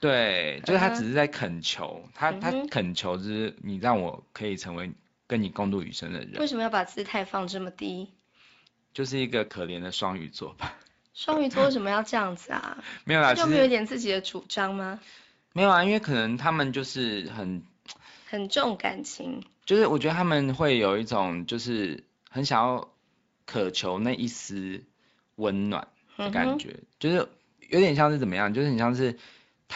对，就是他只是在恳求他，他恳求就是你让我可以成为。跟你共度余生的人，为什么要把姿态放这么低？就是一个可怜的双鱼座吧。双鱼座为什么要这样子啊？没有啊，就没有一点自己的主张吗？没有啊，因为可能他们就是很很重感情，就是我觉得他们会有一种就是很想要渴求那一丝温暖的感觉，就是有点像是怎么样，就是很像是。